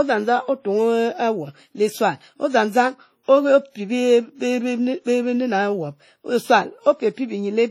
o'dzang dzang otung awob lisusl odzang dzang ofie e e e bininu owob lisual opipie binyin le